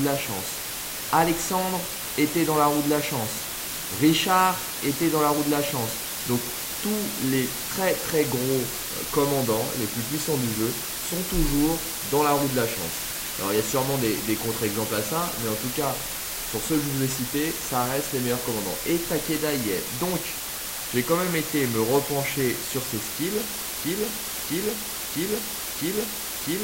la chance. Alexandre était dans la roue de la chance. Richard était dans la roue de la chance. Donc tous les très très gros euh, commandants, les plus puissants du jeu, sont toujours dans la roue de la chance. Alors il y a sûrement des, contre-exemples à ça, mais en tout cas, sur ceux que je vous ai cités, ça reste les meilleurs commandants. Et Takeda y est. Donc, j'ai quand même été me repencher sur ses skills